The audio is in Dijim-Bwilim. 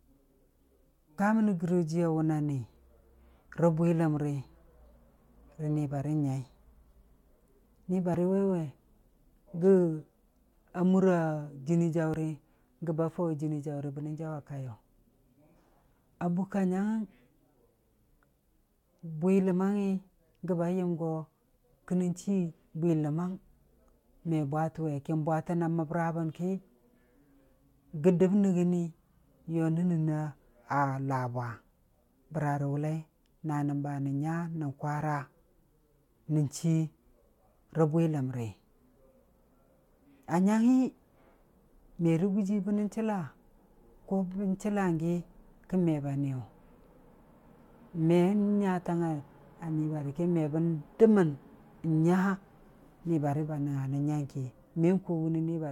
ka mənnə gɨrojiiya wʊnani rə bwi ləmri rə nibari nyai, nibari waiwe, gə, ə mura jɨni, jaʊri, gəba faʊwe jɨnii jaʊri bənən jauw kaiyu. A bukka nyangang bwi ləmangngi gə ba yəm go kənən chii bwi ləməng me bwatə we, ki bwatə na məbra bən ki gə dəb nɨggɨnii yonən nɨr a laabwa, bəra rə wʊllai, na ndu nya nən kwara, nən chii rə bwi ləmri, a nyangugi me rə gujii bənən chəlla, ko bən chəlla gi gi ka meba niyʊ, men nyatang a ni bari ki me bən da'man nya ni bari ba nənguganən